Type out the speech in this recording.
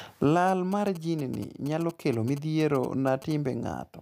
lal mar jin ni nyalo kelo midhiero na timbe ng'ato